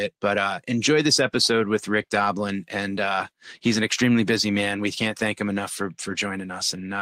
it. But uh, enjoy this episode with Rick Doblin. And uh, he's an extremely busy man. We can't thank him enough for, for joining us. And